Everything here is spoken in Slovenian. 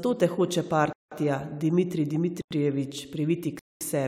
te hoče partija, Dmitrij Dmitrijevič, priviti k